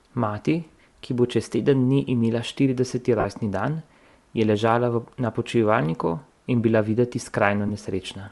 Mati, ki bo čez teden dni imela štirideseti rojstni dan, je ležala na počivalniku in bila videti skrajno nesrečna.